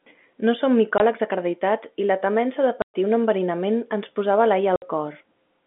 No som micòlegs acreditats i la temença de patir un enverinament ens posava l'ai cor.